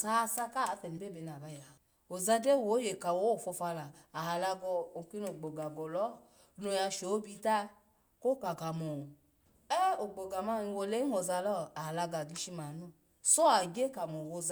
sasa nye kaha asem bebeni anyiha oza gyo wuye kono wuvuvala, koni ogbage gole ho, noya sho bita, kokakamue ogboga mani wole hi hozalo, aha alago agishi mani lo sho oza